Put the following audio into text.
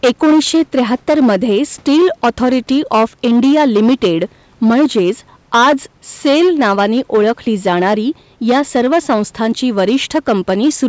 एकोणीसशे त्र्याहत्तर मध्ये steel authority of India limited म्हणजेच आज सेल नावाने ओळखली जाणारी या सर्व संस्थांची वरिष्ठ कंपनी सुरू